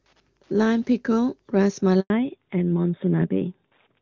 Lime Pickle Ras Malai and Monsunabe